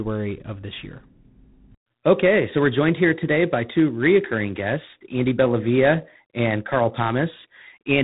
February of this year. Okay, so we're joined here today by two reoccurring guests, Andy Bellavia and Carl Thomas. Andy